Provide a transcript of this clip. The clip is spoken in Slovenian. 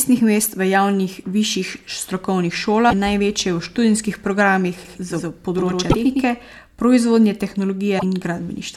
mest v javnih višjih strokovnih šolah je največje v študijskih programih s področja tehnike, proizvodne tehnologije in gradbeništva.